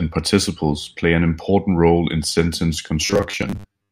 and participles play an important role in sentence construction.